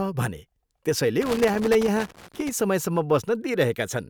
भने। त्यसैले उनले हामीलाई यहाँ केही समयसम्म बस्न दिइरहेका छन्।